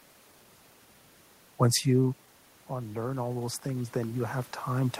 Once you unlearn uh, all those things, then you have time to